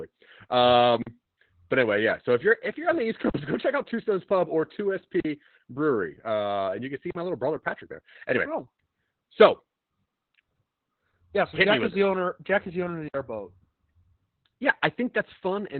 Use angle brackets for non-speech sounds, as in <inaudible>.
Um, but anyway, yeah. So if you're if you're on the East Coast, <laughs> go check out Two Stones Pub or Two SP Brewery, uh, and you can see my little brother Patrick there. Anyway, oh. so yeah. So Jack is the it. owner. Jack is the owner of the airboat. Yeah, I think that's fun and